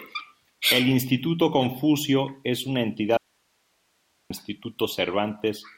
El Instituto Confucio es una entidad Instituto Cervantes